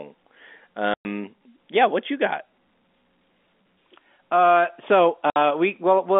Um, yeah, what you got? Uh, so uh, we well well